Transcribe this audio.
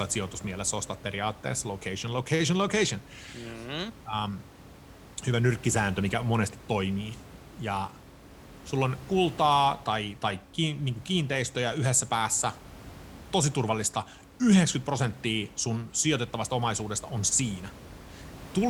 sä sijoitusmielessä ostat periaatteessa location, location, location. Mm-hmm. Um, hyvä nyrkkisääntö, mikä monesti toimii. Ja sulla on kultaa tai, tai kiin, niin kiinteistöjä yhdessä päässä, tosi turvallista. 90 prosenttia sun sijoitettavasta omaisuudesta on siinä –